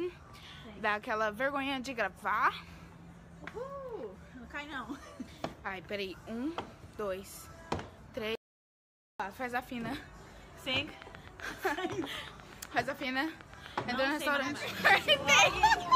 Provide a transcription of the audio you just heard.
Dá aquela vergonha de gravar. Uhul! Não cai não. Ai, peraí. Um, dois, três, quatro. Faz a fina. sim Faz a fina. Entrou no restaurante.